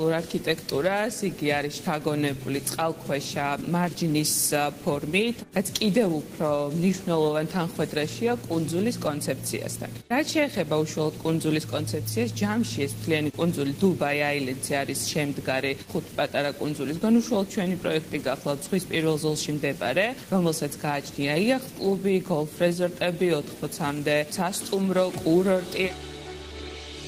არქიტექტურას, იგი არის შთაგონებული წყალქვეშა მარჯნის ფორმით, რაც კიდევ უფრო მნიშვნელოვან თანხვედრაშია კუნძულის კონცეფციასთან. რაც შეეხება უშუალოდ კუნძულის კონცეფციას, ჯამში ეს მთლიანი კუნძული დუბაი აილენდსი არის შემდგარი ხუთ პატარა კუნძულისგან უშუალოდ ჩვენი პროექტი გახლავთ ზღვის პირველ ზოლში მდებარე, რომელსაც გააჩნია იახტ კლუბი, გოლფ რეზორტები 80-მდე, სასტუმრო, კურორტი